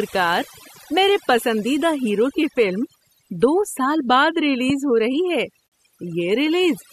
کار میرے پسندیدہ ہیرو کی فلم دو سال بعد ریلیز ہو رہی ہے، یہ ریلیز